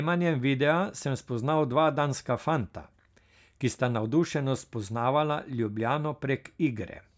snemanjem videa sem spoznal dva danska fanta, ki sta navdušeno spoznavala Ljubljano prek igre.